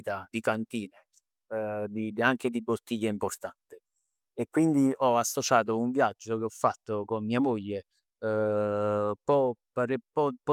qualità, di cantine, anche di bottiglia importante. E quindi ho associato un viaggio che ho fatto con mia moglie, poj un pò pò pò